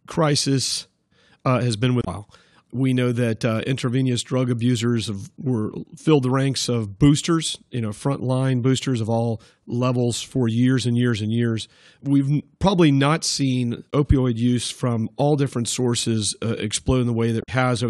crisis has been with while. We know that uh, intravenous drug abusers have, were filled the ranks of boosters, you know, frontline boosters of all levels for years and years and years. We've probably not seen opioid use from all different sources uh, explode in the way that has over